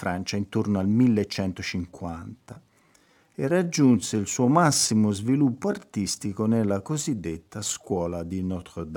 Francia intorno al 1150 e raggiunse il suo massimo sviluppo artistico nella cosiddetta scuola di Notre-Dame